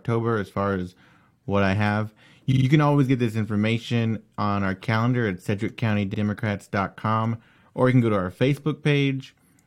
October as far as what I have. You can always get this information on our calendar at SedgwickCountyDemocrats.com, or you can go to our Facebook page.